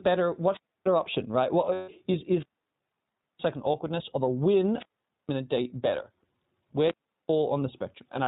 better what's better option, right? Is 30-second awkwardness or the win 60-minute date better? Where fall on the spectrum? And I